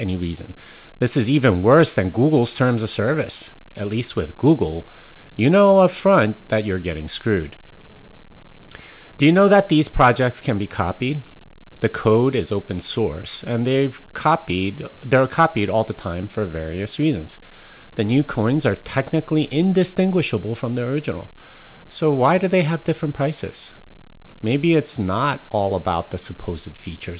any reason. This is even worse than Google's terms of service. At least with Google, you know upfront that you're getting screwed. Do you know that these projects can be copied? The code is open source and they've copied they're copied all the time for various reasons. The new coins are technically indistinguishable from the original. So why do they have different prices? Maybe it's not all about the supposed features